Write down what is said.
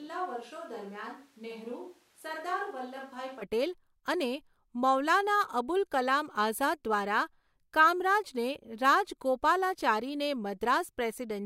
છેલ્લા વર્ષો દરમિયાન, નેહરુ, સરદાર વલ્લભભાઈ પટેલ અને મૌલાના અબુલ કલામ આઝાદ દ્વારા કામરાજને રાજગોપાલાચારીને મદ્રાસ પ્રેસિડેન્સીના